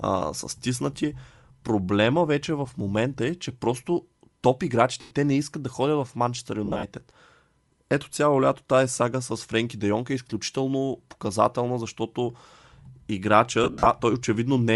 а, са стиснати проблема вече в момента е, че просто топ играчите те не искат да ходят в Манчестър Юнайтед. Ето цяло лято тази сага с Френки Йонг е изключително показателна, защото играча, да, той очевидно не